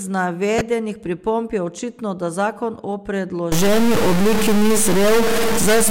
navedenih pripomb je očitno, da zakon v predloženi obliki ni zrel za